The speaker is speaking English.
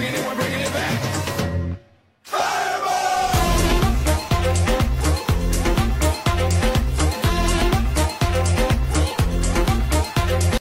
it, we're bringing it.